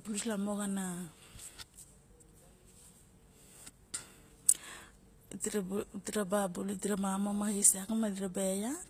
bulus lamo xa dira, bu dira mama xis yak ma diraba eyan